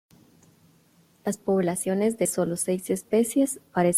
Las poblaciones de sólo seis especies parecen